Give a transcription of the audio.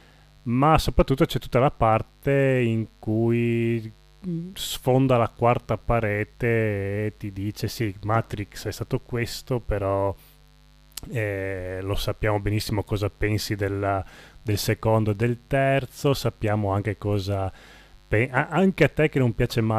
ma soprattutto c'è tutta la parte in cui mm, sfonda la quarta parete e ti dice sì, Matrix è stato questo, però eh, lo sappiamo benissimo cosa pensi della, del secondo e del terzo, sappiamo anche cosa... Pe- anche a te che non piace